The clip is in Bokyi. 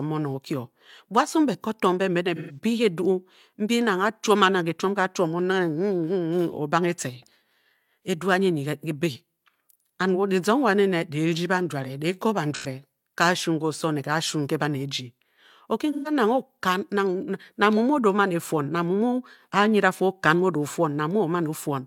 o-kye o. busuang mbe ko to ihbe be ne bibe edu mbyi nang a-tuom a nang kituom nki a-tuom. ongihe hin hin hino-banghe e-tce-e. edu anyi nyi guibe and kisong wan ene. deh rdi banjuaredeh kobanjuare ke kashu nke oso ne gashu nke bane ejii okinkan nang o-kan nang mu muu nang mu mu o-da o man e-fuon. nang mu mu a-nyid a-fu o-kan mu o da o man e-fuon na muo-o man o-fuon.